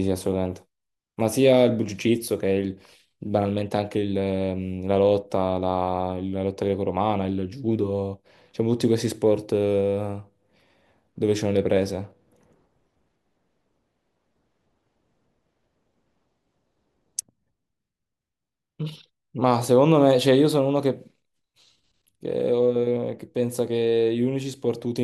sì, assolutamente. Ma sia il Jiu-Jitsu che il- banalmente anche il, ehm, la lotta, la, la lotta greco-romana, il judo, diciamo tutti questi sport eh, dove ci sono le prese. Ma secondo me, cioè io sono uno che, che, eh, che pensa che gli unici sport utili